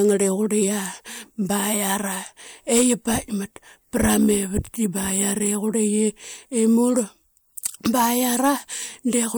ngarlie qurli qia ba yiara i qi paikmat pra me vatki ba yiari qurli qi i murl ba yiara de